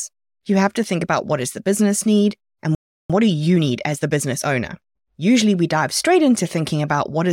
You have to think about what is the business need and what do you need as the business owner. Usually, we dive straight into thinking about what is